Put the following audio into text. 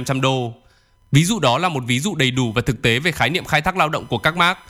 đô. Ví dụ đó là một ví dụ đầy đủ và thực tế về khái niệm khai thác lao động của các Mark